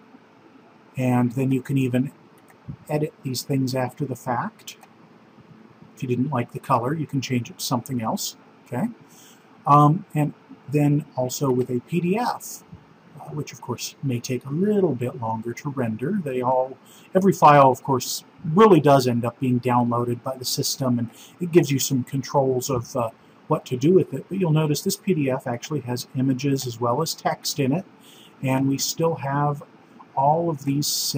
and then you can even edit these things after the fact. If you didn't like the color, you can change it to something else. Okay, um, And then also with a PDF, uh, which of course may take a little bit longer to render. They all, every file of course really does end up being downloaded by the system and it gives you some controls of uh, what to do with it, but you'll notice this PDF actually has images as well as text in it, and we still have all of these